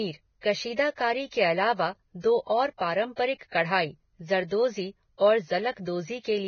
कशीदाकारी के अलावा दो और पारम्परिक कढ़ाई, ज़रदोज़ी और ज़लकदोज़ी के